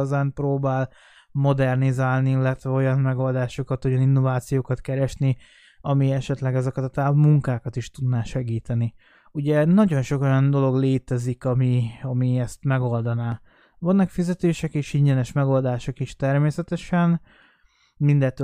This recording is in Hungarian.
igazán próbál modernizálni, illetve olyan megoldásokat, olyan innovációkat keresni, ami esetleg ezeket a távmunkákat is tudná segíteni. Ugye nagyon sok olyan dolog létezik, ami, ami ezt megoldaná. Vannak fizetések és ingyenes megoldások is természetesen, mindettől